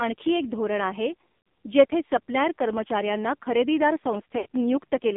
आणखी एक धोरण आहे जेथे सप्लायर कर्मचाऱ्यांना खरेदीदार संस्थेत नियुक्त केले